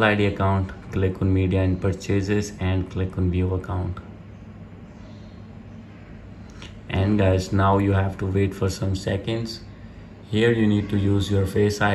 ID account, click on media and purchases and click on view account and guys now you have to wait for some seconds here you need to use your face